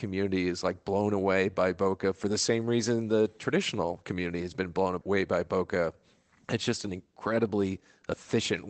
community is like blown away by Boca for the same reason the traditional community has been blown away by Boca. It's just an incredibly efficient